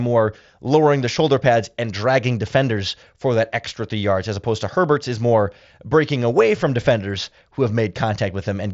more lowering the shoulder pads and dragging defenders for that extra three yards, as opposed to Herbert's is more breaking away from defenders who have made contact with him and